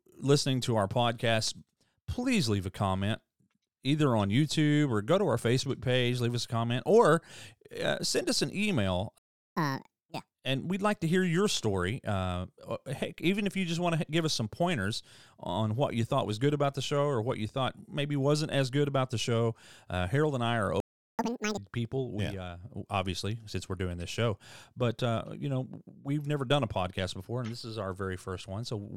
listening to our podcast, please leave a comment either on YouTube or go to our Facebook page, leave us a comment, or uh, send us an email uh, and we'd like to hear your story. Uh, uh heck, even if you just want to give us some pointers on what you thought was good about the show or what you thought maybe wasn't as good about the show, uh, Harold and I are open-minded people. We yeah. uh, obviously, since we're doing this show, but uh, you know, we've never done a podcast before, and this is our very first one, so we